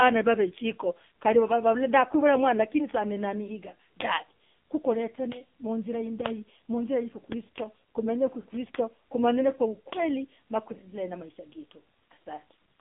vanaa veve chikoo kali wavolah kwakwivulah mwana lakini siyamenya migaa dahv kuletanah kuizirah lilai mzirah ya kristo asante.